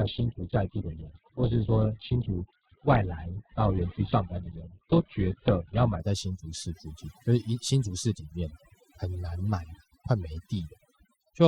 有新竹在地的人，或者是说新竹外来到园区上班的人，都觉得你要买在新竹市附近，就是新竹市里面了，很难买了，快没地了。就